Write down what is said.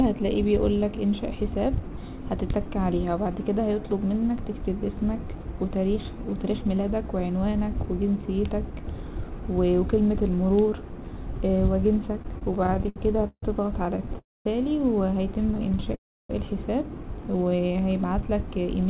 هتلاقيه بيقولك انشاء حساب هتتك عليها وبعد كده هيطلب منك تكتب اسمك وتاريخ- وتاريخ ميلادك وعنوانك وجنسيتك وكلمة المرور وجنسك وبعد كده هتتضغط على التالي وهيتم انشاء الحساب وهيبعتلك ايميل